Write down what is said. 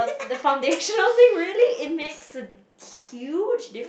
um the foundation things really it makes a huge